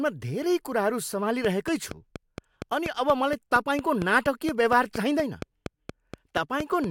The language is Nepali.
धेरै कुराहरू सम्हालिरहेकै छु अनि अब मलाई तपाईँको नाटकीय व्यवहार चाहिँदैन। तपाईँको